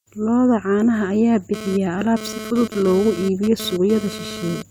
Lo'da caanaha ayaa bixiya alaab si fudud loogu iibiyo suuqyada shisheeye.